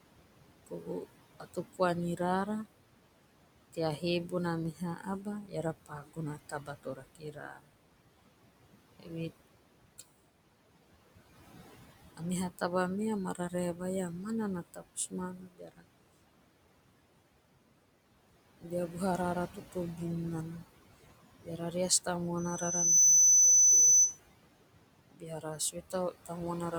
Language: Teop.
ato koa ni roara tea hee bona meha aba. eara pa gono a taba to rake niraara. Eve. A meha taba me. a mararae vai a mana na tavus mana beara. bea vuha raara totobin nana. Beara reas tamuana rara meha aba ge. beara sue tamuana